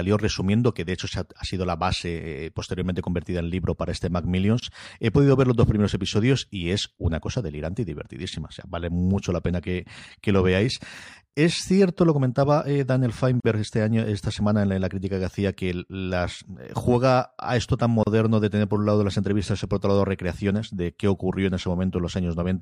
salió resumiendo, que de hecho ha, sido la base eh, posteriormente convertida en libro para este Macmillions. He podido ver los dos primeros episodios y es una cosa delirante y divertidísima. O sea, vale mucho la pena que, que lo veáis. Es cierto, lo comentaba eh, Daniel Feinberg este año, esta semana en la, crítica que hacía, que las eh, juega a esto tan moderno de tener por un lado las entrevistas y por otro lado recreaciones de qué ocurrió en ese momento en los años 90.